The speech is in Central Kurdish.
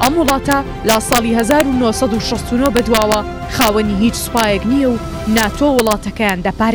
ئەم وڵاتە لا ساڵی 1960 بەدواوە خاوەنی هیچ سوپایەک نییە و ناتۆ وڵاتەکەیان